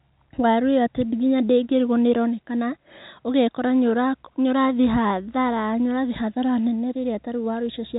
waru ĩyo atĩ nginya ndĩngĩrwo nĩ ĩronekana, ũgekora nĩũrathiĩ hathara, nĩũrathiĩ hathara nene rĩrĩa tarĩu waru icio